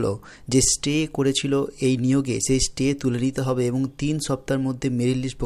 হলো যে স্টে করেছিল এই নিয়োগে সেই স্টে তুলে নিতে হবে এবং তিন সপ্তাহের মধ্যে মেরিট লিস্ট